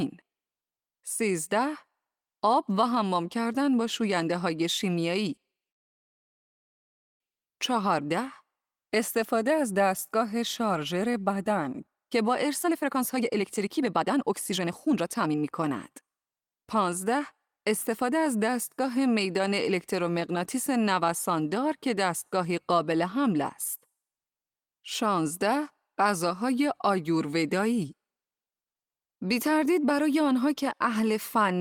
13 آب و حمام کردن با شوینده های شیمیایی 14 استفاده از دستگاه شارژر بدن که با ارسال فرکانس های الکتریکی به بدن اکسیژن خون را تأمین می کند. 15. استفاده از دستگاه میدان الکترومغناطیس نوساندار که دستگاهی قابل حمل است. 16. غذاهای آیورودایی بیتردید برای آنها که اهل فن